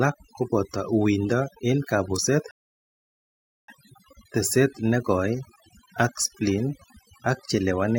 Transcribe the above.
alak koboto wuuyindo en kapuset, teset en kooy ak spleen ak chelewanet